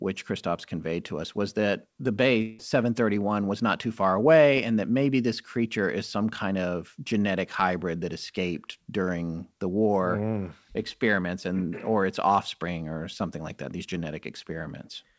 which Kristaps conveyed to us, was that the base 731 was not too far away, and that maybe this creature is some kind of genetic hybrid that escaped during the war mm. experiments, and or its offspring or something like that. These genetic experiments.